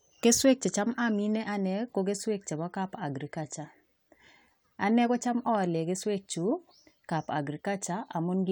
Keswek che cham amine ane ko keswek chebo kab agriculture. Ane ko cham aalen keswek chu kab agriculture amun